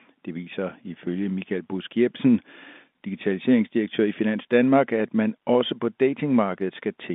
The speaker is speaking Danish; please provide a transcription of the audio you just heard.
Det viser ifølge Michael Busk Jebsen, digitaliseringsdirektør i Finans Danmark, at man også på datingmarkedet skal tænke